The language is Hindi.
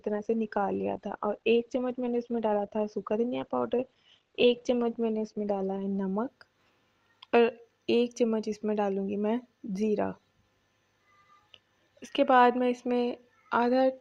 तरह से निकाल लिया था और एक चम्मच मैंने उसमें डाला था सूखा धनिया पाउडर एक चम्मच मैंने उसमें डाला है नमक और एक चम्मच इसमें डालूँगी मैं ज़ीरा इसके बाद मैं इसमें आधा